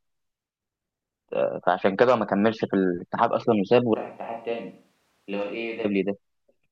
فعشان كده ما كملش في الاتحاد اصلا وسابه وراح اتحاد تاني اللي هو الاي دبليو ده